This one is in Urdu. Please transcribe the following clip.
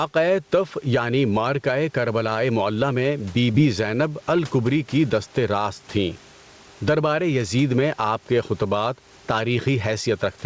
واقعۂ طف یعنی معرکۂ کربلائے معلّٰی میں بی بی زینب الکبری کی دستِ راست تھیں۔ دربارِ یزید میں آپ کے خطبات تاریخی حیثیت رکھتے